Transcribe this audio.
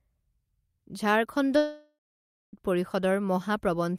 ঝাৰখণ্ডত পৰিষদৰ মহাপ্ৰৱন্ধকক